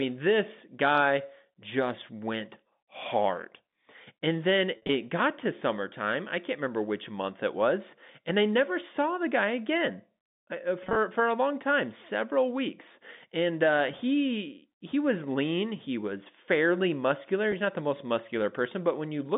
mean, this guy just went hard. And then it got to summertime. I can't remember which month it was. And I never saw the guy again uh, uh, for, for a long time, several weeks. And uh, he. He was lean. He was fairly muscular. He's not the most muscular person, but when you looked